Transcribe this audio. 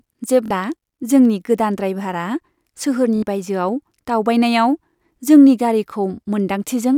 जेब्ला जोंनि गोदान ड्राइभारा सोहोरनि बायजोआव दावबायनायाव जोंनि गारिखौ मोन्दांथिजों